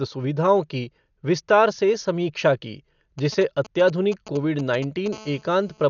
सुविधाओं की विस्तार से समीक्षा की, जिसे अत्याधुनिक कोविड नाइनटीन एकांत